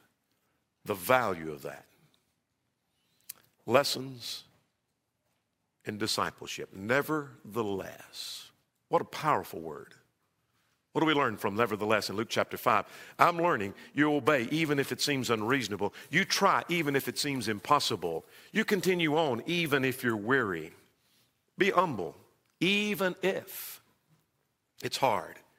the value of that. Lessons in discipleship. Nevertheless. What a powerful word. What do we learn from nevertheless in Luke chapter 5? I'm learning you obey even if it seems unreasonable. You try even if it seems impossible. You continue on even if you're weary. Be humble even if it's hard.